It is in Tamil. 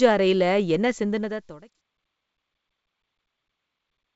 அறையில எண்ணெய் சிந்துனத தொடைக்க மறந்துட்டனே. பிசுபிசுன்னு கெடக்கே.